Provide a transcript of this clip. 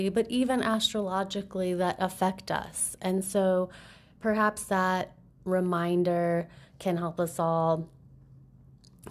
but even astrologically, that affect us. And so perhaps that reminder can help us all